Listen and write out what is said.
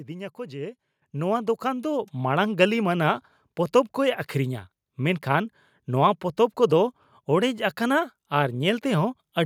ᱞᱤᱫᱤᱧᱟᱠᱚ ᱡᱮ ᱱᱚᱣᱟ ᱫᱚᱠᱟᱱ ᱫᱚ ᱢᱟᱲᱟᱝ ᱜᱟᱹᱞᱤᱢᱟᱱᱟᱜ ᱯᱚᱛᱚᱵ ᱠᱚᱭ ᱟᱹᱠᱷᱨᱤᱧᱼᱟ, ᱢᱮᱱᱠᱷᱟᱱ ᱱᱚᱣᱟ ᱯᱚᱛᱚᱵ ᱠᱚᱫᱚ ᱚᱲᱮᱡ ᱟᱠᱟᱱᱟ ᱟᱨ ᱧᱮᱞ ᱛᱮᱦᱚ